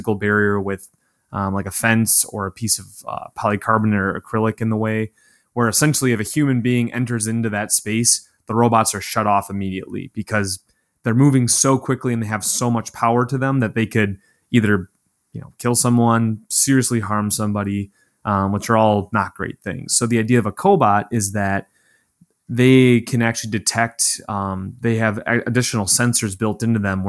barrier with um, like a fence or a piece of uh, polycarbonate or acrylic in the way, where essentially if a human being enters into that space, the robots are shut off immediately because they're moving so quickly and they have so much power to them that they could either you know kill someone, seriously harm somebody, um, which are all not great things. So the idea of a cobot is that they can actually detect. Um, they have additional sensors built into them